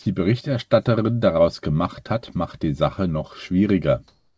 die Berichterstatterin daraus gemacht hat, macht die Sache noch schwieriger.